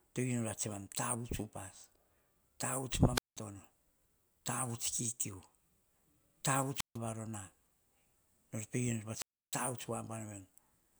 tsemam tavuts upas tavuts mama dono, tavuts kikiu, tavuts vavarona, nor pe u nor tavuts wabuana waveni,